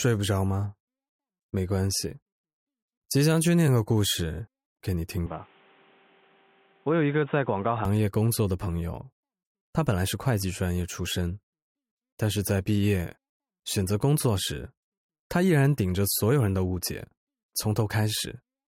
睡不着吗？没关系，即将去念个故事给你听吧。我有一个在广告行业工作的朋友，他本来是会计专业出身，但是在毕业选择工作时，他毅然顶着所有人的误解，从头开始。